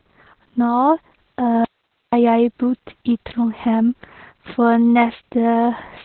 Nå jeg bodd i Trondheim for nesten